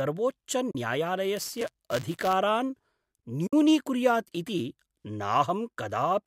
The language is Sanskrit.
सर्वोच्चन्यायालयस्य अधिकारान् न्यूनीकुर्यात् इति नाहं कदापि